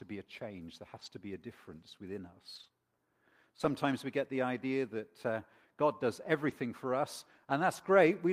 to be a change, there has to be a difference within us. Sometimes we get the idea that uh, God does everything for us, and that's great. We